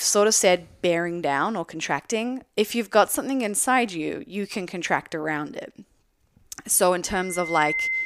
sort of said bearing down or contracting. If you've got something inside you, you can contract around it. So in terms of like